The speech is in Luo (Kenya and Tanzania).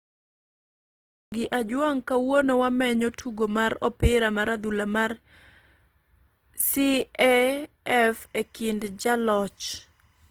Ajwang kawuono wamenyo tugo mar opira mar adhula mar CAF e kind joloch